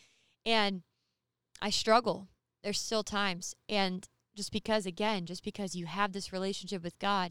And I struggle. There's still times. And just because, again, just because you have this relationship with God